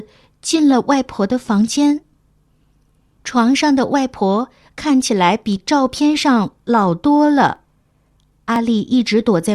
进了外婆的房间。床上的外婆看起来比照片上老多了。阿丽一直躲在